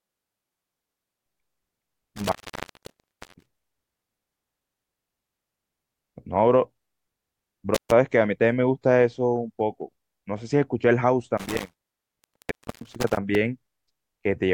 No, bro, bro, sabes que a mí también me gusta eso un poco. No sé si escuché el house también que te lleva